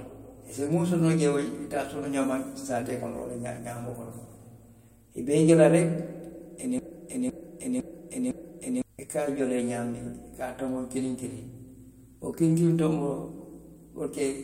i se miŋ soto wo to, i ka a soto wo le ñaama saatee kono walla ñaamoo kono, i be je la rek i niŋ i ka a joloŋ i ye ñaamiŋ, i ka tonboŋ kiliŋ kiliŋ, wo kiliŋ kiliŋ tonboŋ, wo le ka